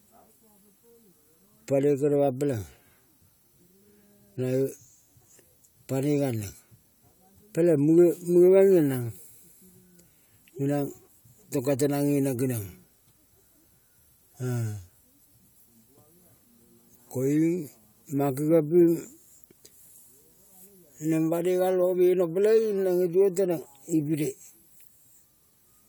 panoi, kere mang peleng nange panoi galneng peleng muge ka ngengrong. Keniong tong ka tenang nge neng kenionga e, koiung mang kengiong ping. Neng banoi galmo meno peleing neng ngetuvong teneng ipine